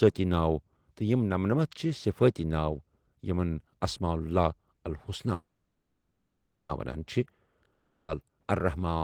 ذٲتی ناو تہٕ یِم نمَنَمتھ چھِ صِفٲتی ناو یِمَن أسماء اللہ الحسنى وَنان چھِ الرحمٰن،